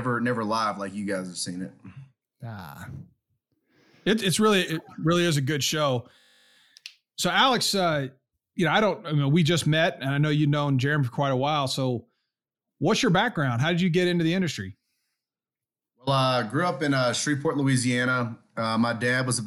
never never live like you guys have seen it. Ah, it, it's really it really is a good show. So Alex, uh, you know I don't. I mean, we just met, and I know you've known Jeremy for quite a while. So, what's your background? How did you get into the industry? Well, I grew up in uh, Shreveport, Louisiana. Uh, my dad was a